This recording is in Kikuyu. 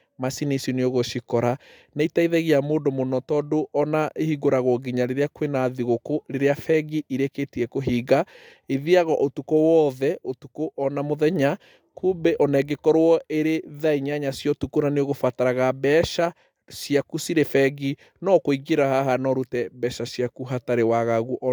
macini ici nĩ ũgũcikora. Nĩ iteithagia mũndũ mũno tondũ ona ihingũragwo nginya rĩrĩa kwĩna thigũkũ rĩrĩa bengi irĩkĩtie kũhinga. Ithiaga ũtukũ wothe ũtukũ ona mũthenya. Kumbe ona ingĩkorwo ĩrĩ thaa inyanya cia ũtukũ na nĩ ũgũbataraga mbeca ciaku cirĩ bengi, no kũingĩra haha na ũrute mbeca ciaku hatarĩ waagagu